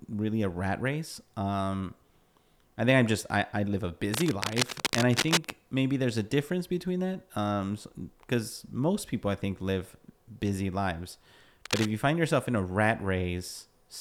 really a rat race. Um, I think I'm just I, I live a busy life, and I think maybe there's a difference between that. Um, because so, most people I think live busy lives, but if you find yourself in a rat race,